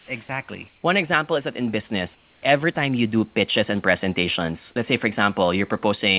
right? exactly. One example is that in business, every time you do pitches and presentations, let's say for example, you're proposing